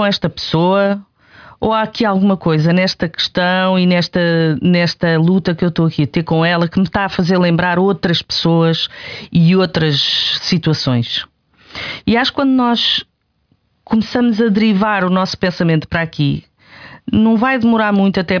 esta pessoa? Ou há aqui alguma coisa nesta questão e nesta, nesta luta que eu estou aqui a ter com ela que me está a fazer lembrar outras pessoas e outras situações? E acho que quando nós começamos a derivar o nosso pensamento para aqui, não vai demorar muito até